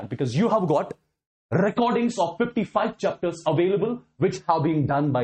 because you have got recordings of 55 chapters available which have been done by